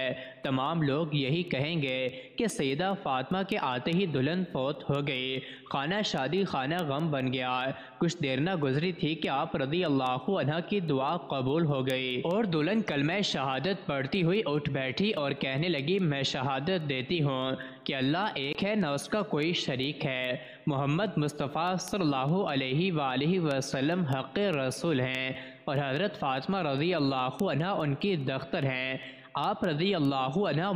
तमाम लोग यही कहेंगे कि सैदा फातमा के आते ही दुल्हन फौत हो गई खाना शादी खाना गम बन गया कुछ देर न गुजरी थी कि आप रदी अल्लाह अनहा की दुआ कबूल हो गई और दुल्हन मैं शहादत पढ़ती हुई उठ बैठी और कहने लगी मैं शहादत देती हूँ कि अल्लाह एक है न उसका कोई शरीक है मोहम्मद मुस्तफ़ा सल्लल्लाहु अलैहि वसल्लम हक़ रसूल हैं और हज़रत फ़ातिमा रज़ी अल्लाह उनकी दख्तर हैं आप रज़ी अल्लाह